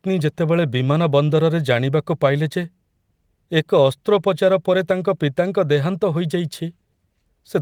ଯେତେବେଳେ ବିମାନ ବନ୍ଦରରେ ଜାଣିବାକୁ ପାଇଲେ ଯେ ଏକ ଅସ୍ତ୍ରୋପଚାର ପରେ ତାଙ୍କ ପିତାଙ୍କ ଦେହାନ୍ତ ହୋଇଯାଇଛି, ସେ